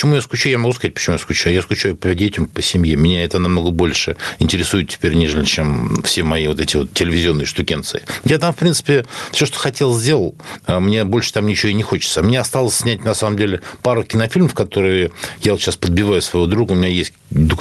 я скучаю, я могу сказать, почему я скучаю. Я скучаю по детям, по семье. Меня это намного больше интересует теперь, нежели чем все мои вот эти вот телевизионные штукенцы. Я там, в принципе, все, что хотел, сделал. А мне больше там ничего и не хочется. Мне осталось снять, на самом деле, пару кинофильмов, которые я вот сейчас подбиваю своего друга. У меня есть